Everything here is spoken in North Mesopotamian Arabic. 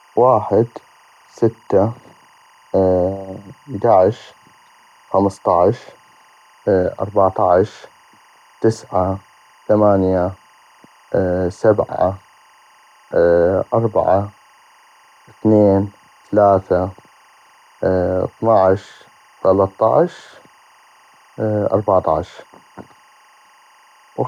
واحد ،ستة ،ادعش، خمسطعش ،ارباطعش تسعة ،ثمانية، سبعة ،اربعة ،اثنين، ثلاثة، اثنعش ،ثلطعش ،ارباطعش،